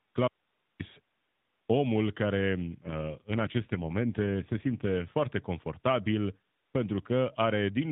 Claus Iohannis, omul care uh, în aceste momente se simte foarte confortabil pentru că are din